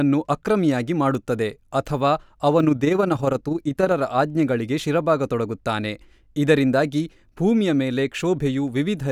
ಅಕ್ರಮಿಯಾಗಿ ಮಾಡುತ್ತದೆ ಅಥವಾ ಅವನು ದೇವನ ಹೊರತು ಇತರರ ಆಜ್ಞೆಗಳಿಗೆ ಶಿರಬಾಗತೊಡಗುತ್ತಾನೆ ಇದರಿಂದಾಗಿ ಭೂಮಿಯ ಮೇಲೆ ಕ್ಷೊಭೆಯು ವಿವಿಧ